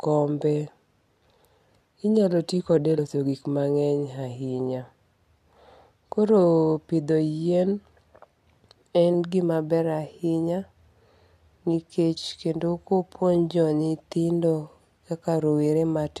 kombe. Inyalo tikode loso gik mang'eny ahinya. Koro pidho yien en gima ber ahinya, nikech kendo kopuonjo nyithindo kaka rowere